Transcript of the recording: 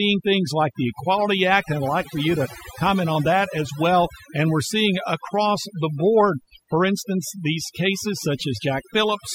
things like the Equality Act, and I'd like for you to comment on that as well. And we're seeing across the board, for instance, these cases such as Jack Phillips